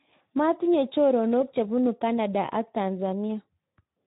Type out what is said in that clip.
matinye choronok che bunu kanada ak Tanzania